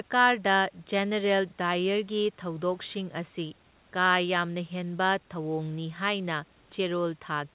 ꯁꯔꯀꯥꯔꯗ general ꯗꯥꯏꯌꯔꯒꯤ ꯊꯧꯗꯣꯛꯁꯤꯡ ꯑꯁꯤ ꯀꯥ ꯌꯥꯝꯅ ꯍꯦꯟꯕ ꯊꯧꯑꯣꯡꯅꯤ ꯍꯥꯏꯅ ꯆꯦꯔꯣꯜ ꯊꯥꯈꯤ꯫